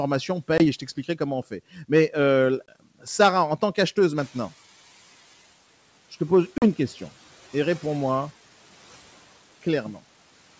formation, paye et je t'expliquerai comment on fait. Mais euh, Sarah, en tant qu'acheteuse maintenant, je te pose une question et réponds-moi clairement.